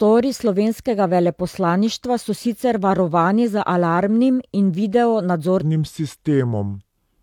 Prostori slovenskega veleposlaništva so sicer varovani z alarmnim in video nadzornim sistemom.